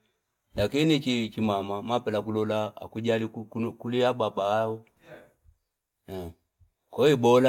lakini kikimama mapela kulola kujali kukulia baba yao kwahiyo